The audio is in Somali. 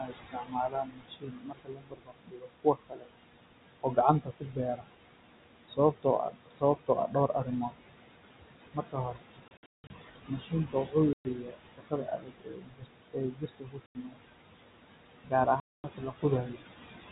inay isticmaalaan mashiin marka la barbar dhigo kuwa kale oo gacanta ku beera sababtoo ah dhowr arrimood. Marka hore, mashiinka wuxuu yareeyaa shaqada adag ee jirka ku timaada, gaar ahaan marka la qodayo,